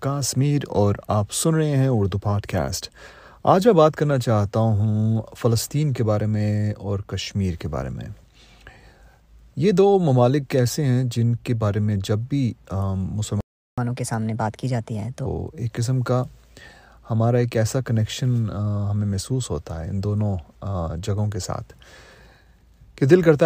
وکاس میر اور آپ سن رہے ہیں اردو پاڈ کاسٹ آج میں بات کرنا چاہتا ہوں فلسطین کے بارے میں اور کشمیر کے بارے میں یہ دو ممالک ایسے ہیں جن کے بارے میں جب بھی مسلمانوں کے سامنے بات کی جاتی ہے تو ایک قسم کا ہمارا ایک ایسا کنیکشن ہمیں محسوس ہوتا ہے ان دونوں جگہوں کے ساتھ کہ دل کرتا